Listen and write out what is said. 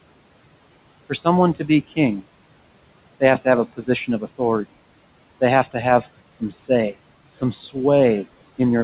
For someone to be king, they have to have a position of authority, they have to have some say, some sway in your